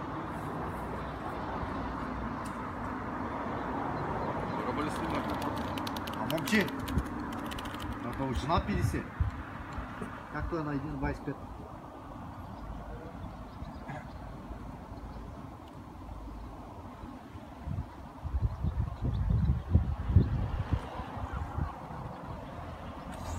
Роба ли сте? А момче, на дължина 50. Както е на 1,25.